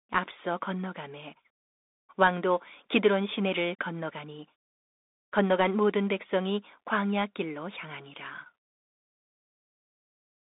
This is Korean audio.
앞서 건너가매 왕도 기드론 시내를 건너가니 건너간 모든 백성이 광야 길로 향하니라.